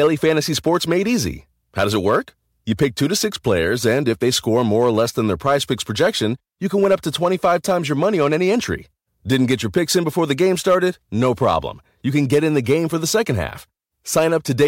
daily fantasy sports made easy. How does it work? You pick two to six players, and if they score more or less than their prize picks projection, you can win up to 25 times your money on any entry. Didn't get your picks in before the game started? No problem. You can get in the game for the second half. Sign up today